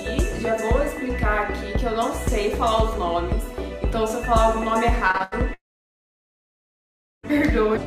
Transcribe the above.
já vou explicar aqui que eu não sei falar os nomes. Então se eu falar algum nome errado perdoem.